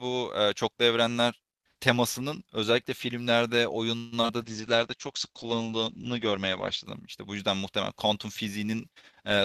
bu e, çoklu evrenler temasının özellikle filmlerde, oyunlarda, dizilerde çok sık kullanıldığını görmeye başladım. İşte bu yüzden muhtemelen kuantum fiziğinin e,